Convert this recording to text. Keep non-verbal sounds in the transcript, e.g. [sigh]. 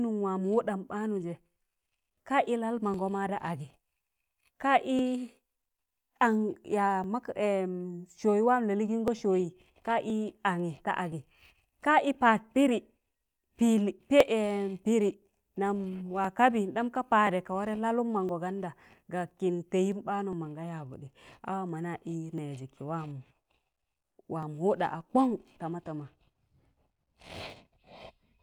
nụm wamọ wụḍam ḍaanụịjẹ ka ị lal mangọ ma da agị ka ị [noise] sọụ wam lalịgịngọ sọụwịị ka ị angị ta agị ka ị pad pịdị. pili tei i nam wa kabị ndam ka padẹ ka warẹ lallụn mangọ nganda kan kịn tẹị ɓ̣aanụm mọnga yabuḍị a wam mọna ị nẹji [noise] wamọ wuḍa a koṇ tama tama.